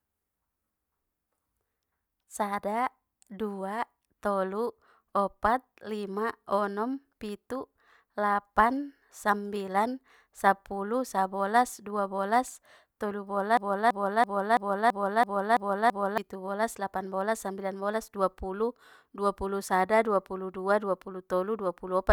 Sada, dua, tolu, opat, lima, onom, pitu, lapan, sambilan, sepulu, sebelas, duabelas, tiga belas, pitu belas, lapan bolas, sambilan bolas, duapulu, dua pulu sada, dua pulu dua, dua pulu tolu, dua pulu opat,